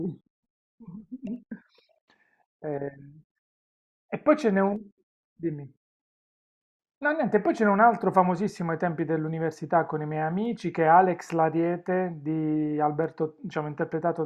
Eh, e poi ce n'è un. Dimmi. No, niente, poi ce n'è un altro famosissimo ai tempi dell'università con i miei amici che è Alex L'Ariete di Alberto, diciamo, interpretato